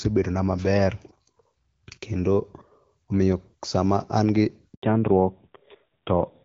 osebedo na maber omiyo sama an gi chandruok to